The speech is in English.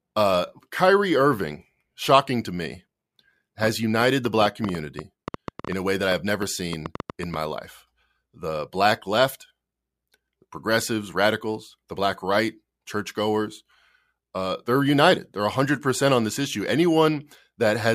Uh, Kyrie Irving, shocking to me, has united the black community in a way that I've never seen in my life. The black left, progressives, radicals, the black right, churchgoers, uh, they're united. They're 100% on this issue. Anyone that has